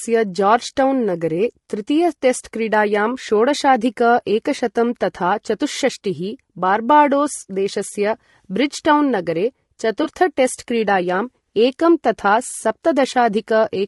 Georgetown नगरे तृतीय test क्रीडायां षोडशाधिक एकशतं तथा चतुःषष्टिः, बार्बाडोस् देशस्य ब्रिज्टौन् नगरे चतुर्थ टेस्ट् क्रीडायां एकं तथा सप्तदशाधिक